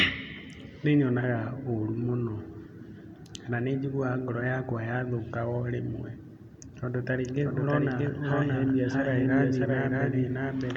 nĩ nyonaga ũru mũno. Na nĩ njiguaga ngoro yakwa yathũka o rĩmwe. Tondũ ta rĩngĩ ũrona haha he biacara ĩrathiĩ na mbere